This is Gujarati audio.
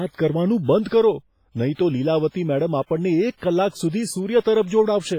વાત કરવાનું બંધ કરો, નહીં તો લીલાવતી મેડમ આપણને એક કલાક સુધી સૂર્ય તરફ જોવડાવશે.